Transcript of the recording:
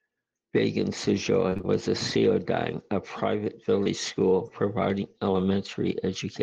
Baegun Seojae was a "seodang", a private village school providing elementary education.